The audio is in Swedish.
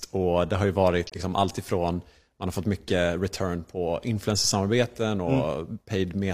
Och det har ju varit liksom allt ifrån man har fått mycket return på influencersamarbeten och mm. paid